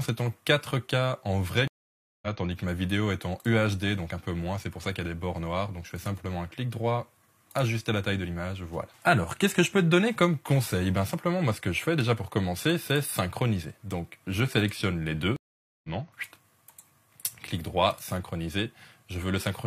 est en 4K, en vrai tandis que ma vidéo est en UHD, e donc un peu moins, c'est pour ça qu'il y a des bords noirs. Donc je fais simplement un clic droit, ajuster la taille de l'image, voilà. Alors, qu'est-ce que je peux te donner comme conseil Ben simplement, moi ce que je fais déjà pour commencer, c'est synchroniser. Donc, je sélectionne les deux, simplement. Clic droit, synchroniser. Je veux le synchroniser